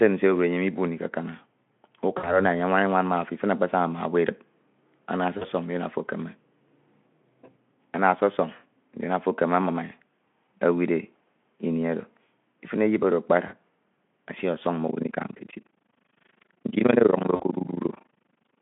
nsie oro enye miburi ke kaña uka enye ana anwana enwan ma afo ifin akpasaña owu edip ana ọsọsọñ ndin afo ekeme amum, ana ọsọsọñ ndin afo ekeme amum e ewid ini oro Nte inuen oro ọduñde ke odudu do